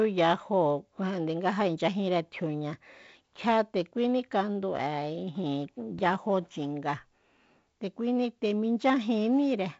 yajo kuajande nga ja inchyajinre tjiuña kjia nde kuini candu'e ijin yajo chinga nde kuini nde minchyagínire